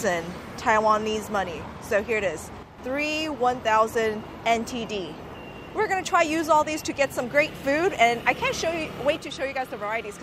Taiwanese money. So here it is, 3 1,000 NTD. We're gonna try use all these to get some great food and I can't show you, wait to show you guys the varieties because